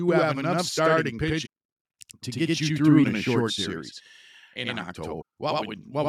you have enough starting pitching to get you through a short series in October? What would what